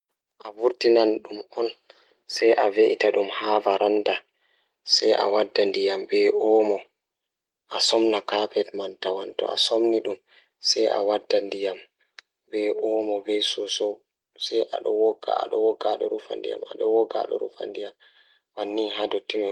Jokkondir cuuraande water, sabu detergent, e vinegar walla baking soda. Njidi sabu walla vinegar nder ndiyam e fittaade sabu walla baking soda nder carpet ngal. Hokkondir ƴettude ngal e kuutorgol e siki e njidi. Jokkondir carpet ngal sabu kadi ndiyam so tawii